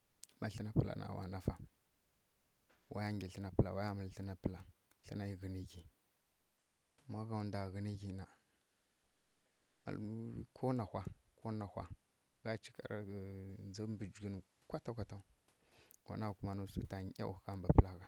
ma thlǝna pǝla na wa nafa, waya nggyi thlǝna pǝla wa ya mǝlǝ thlǝna pǝla, thlǝna ghǝna ghyi ma gha ndwa ghǝn ghyi ma ko nahwa, ko nahwa, ko nahwa gha cika rǝ ndza mbǝ jighǝnǝ kwata kwataw. Wana kumanǝ swi ta nyaw ƙa mbǝ pǝla gha